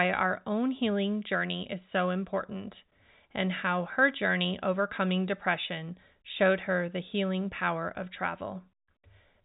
why our own healing journey is so important and how her journey overcoming depression showed her the healing power of travel.